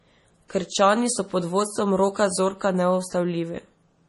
Krčani so pod vodstvom Roka Zorka neustavljivi.